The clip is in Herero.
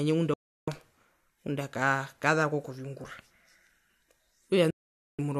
handje ngunda nawa ngunda kaa kazako koviungura, okutja